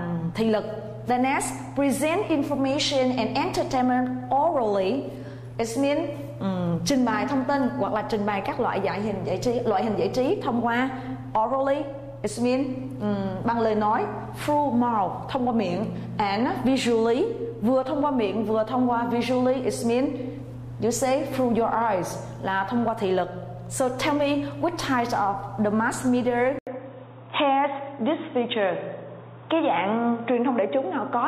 bằng thị lực. The next, present information and entertainment orally. It means um, trình bày thông tin hoặc là trình bày các loại giải hình giải trí, loại hình giải trí thông qua orally It means um, bằng lời nói through mouth thông qua miệng and visually vừa thông qua miệng vừa thông qua visually it means you say through your eyes là thông qua thị lực. So tell me which types of the mass media has this feature. Cái dạng truyền thông đại chúng nào có